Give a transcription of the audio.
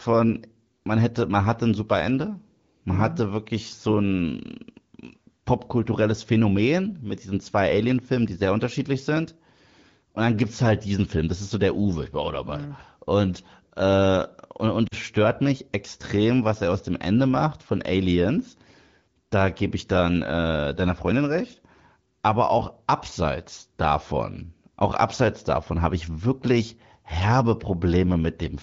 von, man hätte, man hatte ein super Ende. Man mhm. hatte wirklich so ein popkulturelles Phänomen mit diesen zwei Alien-Filmen, die sehr unterschiedlich sind. Und dann gibt's halt diesen Film. Das ist so der Uwe, ich baue dabei. Mhm. Und, äh, und, und stört mich extrem, was er aus dem Ende macht von Aliens. Da gebe ich dann äh, deiner Freundin recht. Aber auch abseits davon, auch abseits davon habe ich wirklich herbe Probleme mit dem